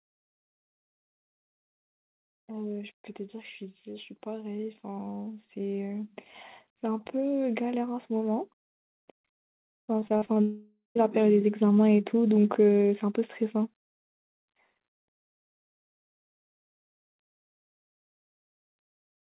Euh, je peux te dire que je suis, je suis pareil. Enfin, c'est, euh, c'est un peu galère en ce moment. Enfin, c'est la fin la période des examens et tout, donc euh, c'est un peu stressant.